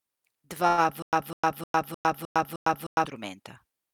Dva v inštrumenta.